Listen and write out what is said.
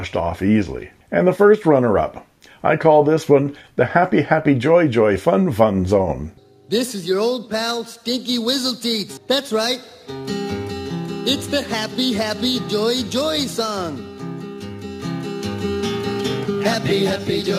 off easily. And the first runner up. I call this one the Happy Happy Joy Joy Fun Fun Zone. This is your old pal, Stinky Wizzleteets. That's right. It's the happy, happy, joy, joy song. Happy, happy,